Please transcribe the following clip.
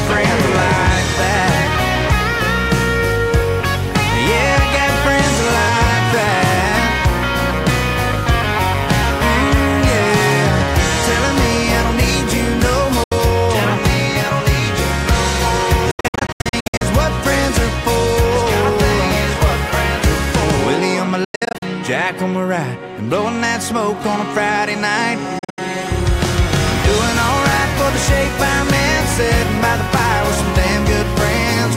Jack on the right and blowing that smoke on a Friday night. doing alright for the shade.